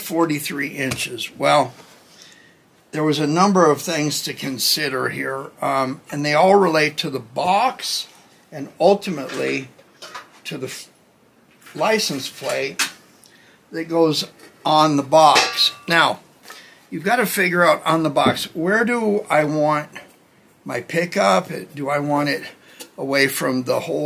43 inches? Well, there was a number of things to consider here, um, and they all relate to the box and ultimately to the license plate that goes on the box. Now, you've got to figure out on the box, where do I want my pickup? Do I want it away from the